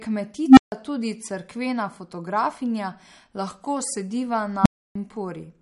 Kmetica tudi cerkvena fotografinja, lahko sediva na empori.